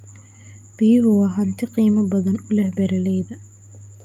Biyuhu waa hanti qiimo badan u leh beeralayda.